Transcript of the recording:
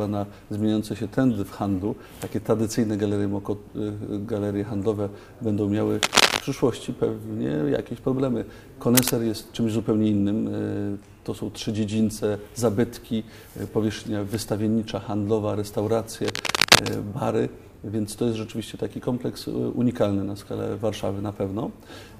na zmieniające się trendy w handlu. Takie tradycyjne galerie, moko, y, galerie handlowe będą miały w przyszłości pewnie jakieś problemy. Koneser jest czymś zupełnie innym. Y, to są trzy dziedzińce, zabytki, y, powierzchnia wystawiennicza, handlowa, restauracje, bary. Więc to jest rzeczywiście taki kompleks y, unikalny na skalę Warszawy na pewno.